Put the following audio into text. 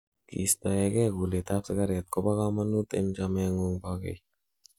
kistoengei kulet ab sigaret kobo kamanut en chameengung bogei